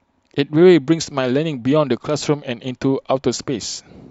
IT really brings my learning beyond the classroom and into outer space